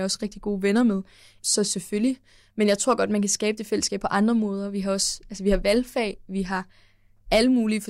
også rigtig gode venner med. Så selvfølgelig. Men jeg tror godt, man kan skabe det fællesskab på andre måder. Vi har også, altså vi har valgfag, vi har alle mulige